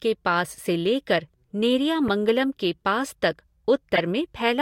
के पास से लेकर नेरियामंगलम के पास तक उत्तर में फैला